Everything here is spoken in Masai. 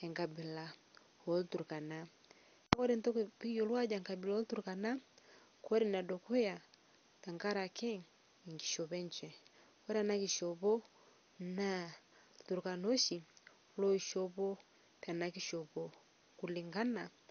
enkabila olturkana, kore ntoki pikiyolou ajo nkabila elturkana kore nedukuya tankarakee nkishopoo enche kore ana kichopo na lturkana oshi loishopo tana kishopo kulingana